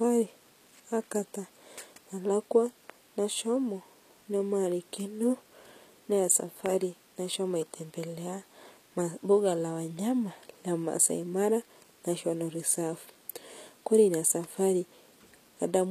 nalakwa aikata nashomo namarikino naa esafari nashomo ai tembelea mbuga la wanyama Le maasai mara national reserve kore inia safari kadamu